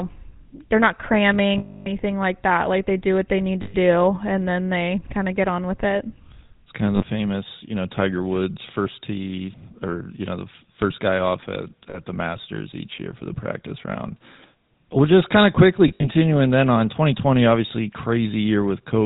they're not cramming anything like that like they do what they need do and then they kind of get on with it it's kind of the famous you know tiger woods first tee or you know the first guy off at at the Masters each year for the practice round. Well, just kind of quickly continuing then on 2020, obviously crazy year with